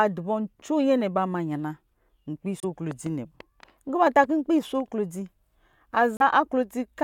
dibɔ nco nyɛnɛ ba ma yana nkpi so klodzinɛ bɔ nki ba taki nkpi so klodzi, aza aklodzi ka